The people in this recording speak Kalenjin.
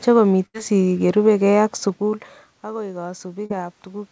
komiten sikiik yeerubekee ak sukuuliit ak koek kasubiikab tukuk